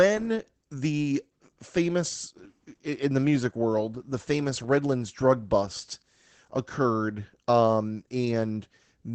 When the famous in the music world, the famous Redlands drug bust occurred, um, and